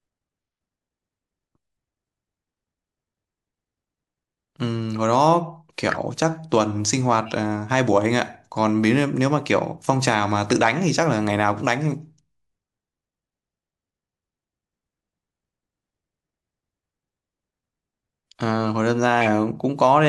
Ừm, hồi đó kiểu chắc tuần sinh hoạt à, hai buổi anh ạ. Còn nếu nếu mà kiểu phong trào mà tự đánh thì chắc là ngày nào cũng đánh anh. À, hồi đơn ra cũng có đấy